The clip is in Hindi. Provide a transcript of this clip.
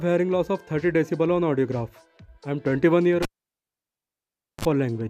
hearing loss of thirty decibel on audiograph I am twenty one year for language